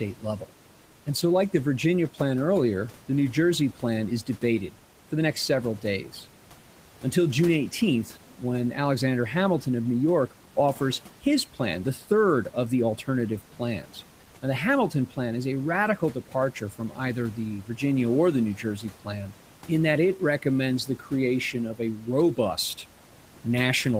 state level. And so, like the Virginia plan earlier, the New Jersey plan is debated for the next several days until June 18th, when Alexander Hamilton of New York offers his plan, the third of the alternative plans. And the Hamilton plan is a radical departure from either the Virginia or the New Jersey plan in that it recommends the creation of a robust national